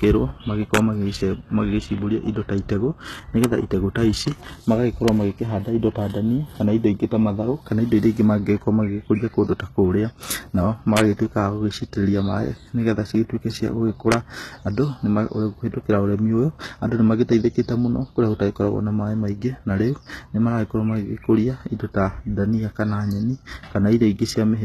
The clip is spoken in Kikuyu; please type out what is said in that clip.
magĩkĩrwo magĩkorwo magĩgĩcimbũria indo ta itegũ. Nĩ getha itegũ ta ici magagĩkorwo makĩhanda indo ta ndania kana indo ingĩ ta matharu kana indo iria ingĩ mangĩgĩkorwo magĩgĩkũria kũndũ ta kũrĩa. Nao magagĩtuĩka agũcitĩrĩria maaĩ nĩ getha cigĩtuĩke cia gũgĩkũra, andũ kũhĩtũkĩra ũrĩmi ũyũ, andũ nĩ magĩteithĩkĩte mũno kũrĩa gũtagĩkoragwo na maaĩ maingĩ. Na rĩu nĩ maragĩkorwo magĩgĩkũria indo ta ndania kana nyeni kana indo ingĩ cia